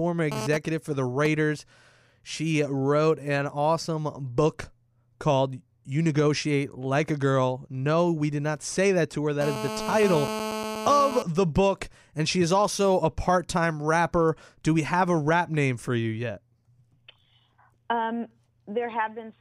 former executive for the Raiders. She wrote an awesome book called You Negotiate Like a Girl. No, we did not say that to her. That is the title of the book. And she is also a part time rapper. Do we have a rap name for you yet? Um, there have been